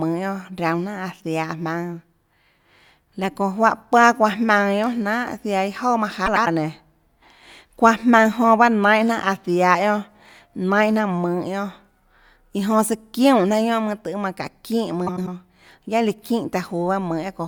mønhå guionâ raunå jnanà aã ziahå jmaùnâ laå çounã juáhã paâ çuaã jmaønã guiónà jnanhà ziaã iâ jouà manâ jahà laã nénå çuaã jmaønã jonã bahâ nonê raunå jnanà aã ziahå guionâ nainhâ jnanà mønhå guionâ iã jonã søã çiunè jnanà guionâ mønâ tøhê manã çáå çínhã mønhå jonã guiaâ líã çínhã taã juøå mønhå guiaâ çounã